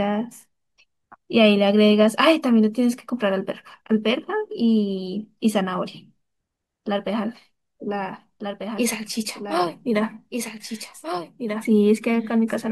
agregas. Y ahí le agregas, ay, también le tienes que comprar alberja, alberja y, y zanahoria, la alberja, la y salchicha. Ay, mira, sí, es que acá en mi casa